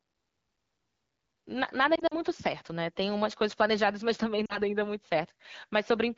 Na- Nada ainda muito certo, né? Tem umas coisas planejadas, mas também nada ainda muito certo. Mas sobre